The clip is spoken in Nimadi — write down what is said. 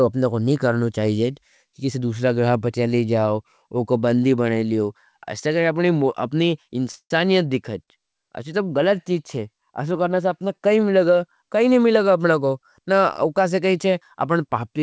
तो अपने को नहीं करने चाहिएच। कि किसी दूसरा ग्रहाब पर चली जाओ, वो अपने पाप देगा